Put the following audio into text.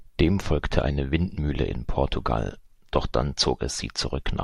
Dem folgte eine Windmühle in Portugal, doch dann zog es sie zurück nach